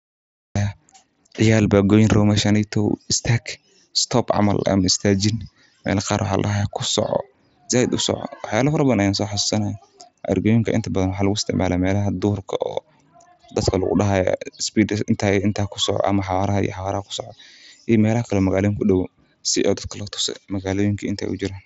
waxaa loo isticmaali meelaha duurka iyo meelaha magaaloyinka.